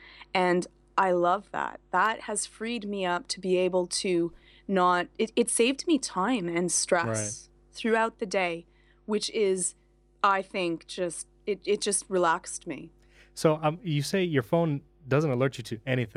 and I love that. That has freed me up to be able to not, it, it saved me time and stress right. throughout the day, which is, I think, just, it, it just relaxed me. So um, you say your phone doesn't alert you to anything.